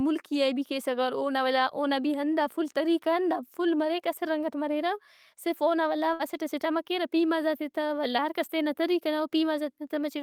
ملکیئا ئے بھی کیسہ کر اونا ولدا اونا بھی ہندافل طریقہ ہندا فل مریک اسہ رنگ اٹ مریرہ۔ صرف اونا ولدا اسٹ اسٹ امہ کیرہ پیمازات ئے تہ ولدا ہر کس تینا طریقہ او۔ پیمازات ئے تا مچٹ